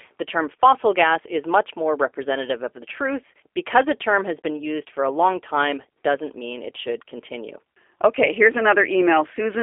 The term fossil gas is much more representative of the truth. Because a term has been used for a long time doesn't mean it should continue. Okay, here's another email. Susan